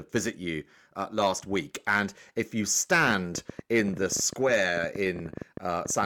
visit you uh, last week. And if you stand in the square in uh,